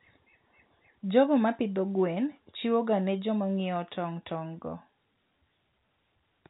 jogo ma pidho gwen chiwoga ne joma ng'iewo tong' tong'go.